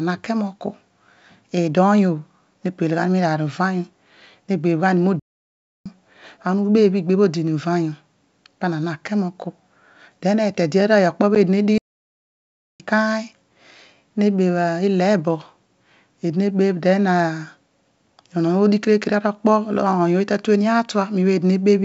nakimo oku, idooy ibho napel gha oku, idooy obho napel gha ni niiraar uvanyu, negbebh gha modiin amem eedi egbebh odiin uvanyu eedi egbebh odiin uvanyu pana nave moku, etede arooy kamem